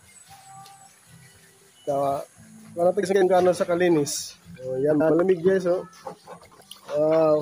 Tawa, so, wala to guys ang gano'n sa kalinis. O oh, yan, malamig guys oh. Wow.